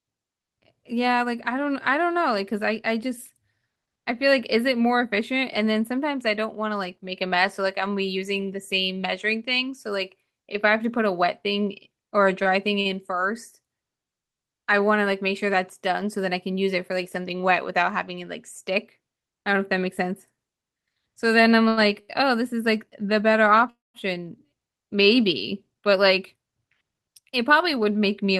Yeah, like I don't I don't know like 'cause I I just I feel like is it more efficient? And then sometimes I don't want to like make a mess, so like I'm reusing the same measuring thing. So like if I have to put a wet thing or a dry thing in first, I want to like make sure that's done so that I can use it for like something wet without having it like stick. I don't know if that makes sense. So then I'm like, oh, this is like the better option, maybe. But like, it probably would make me a